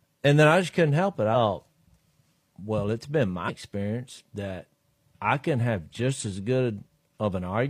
And then I just couldn't help it. I thought, well, it's been my experience that I can have just as good of an